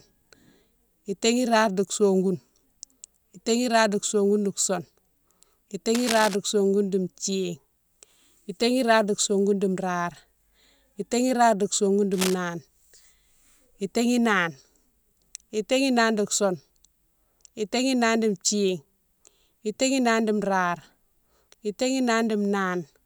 itaghi rare di sogoune, itaghi rare di sougoune di soune, itaghi rare di sogoune di thine, itaghi rare di sogoune di rare, itaghi rare di sogoune di nane, itaghi nane. Itaghi nane di soune, itaghi nane di thine, itaghi nane di rare, itaghi nane di nane.